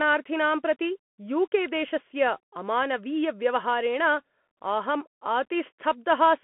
शरणार्थिनां प्रति U K देशस्य अमानवीयव्यवहारेण अहम् अतिस्तब्धः अस्मि।